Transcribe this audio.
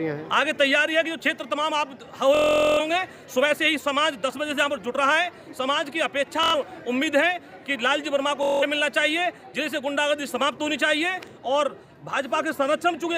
हैं आगे तैयारियां जो क्षेत्र तमाम आप हवल्ला होंगे सुबह से ही समाज दस बजे से यहाँ पर जुट रहा है समाज की अपेक्षा और उम्मीद है कि लालजी वर्मा को मिलना चाहिए जिले से गुंडागर्दी समाप्त होनी चाहिए और भाजपा के संरक्षण चूंकि